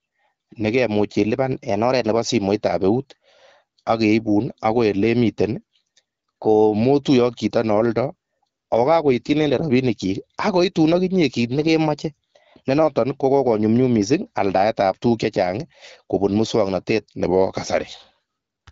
ki nekelipan eng simet ak koi tun eng oret Nebo moswoknatet ab kasari